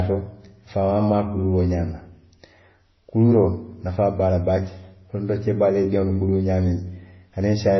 to, a faamaa maŋ a kuluu wo ñaama, kuluo nafaa be a la baake, folonto keebaalu ye i diŋolu kuluu ñaamiŋ aniŋ saayiŋ